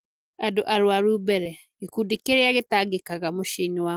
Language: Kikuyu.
Andũ Arũaru Mbere: Gĩkundi kĩrĩa Gĩtangĩkaga mũciĩ-inĩ wa